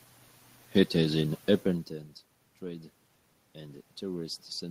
It is an important trade and tourist center